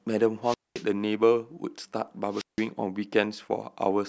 Madam the neighbour would start barbecuing on weekends for hours